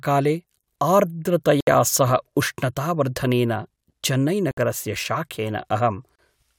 आर्द्रतया सह उष्णतावर्धनेन चेन्नैनगरस्य शाखेन अहं